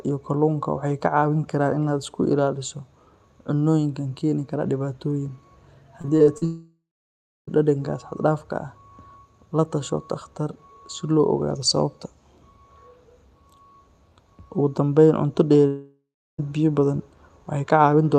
iyo kalluunka waxay kaa caawin karaan in aad iska ilaaliso cunnooyinka keeni kara dhibaatooyin. Haddii aad si dhadhankaas xad-dhaafka ah, la tasho takhtar si loo ogaado sababta. Ugu dambeyn, cunto dheellitiran biyo badan waxay kaa caawin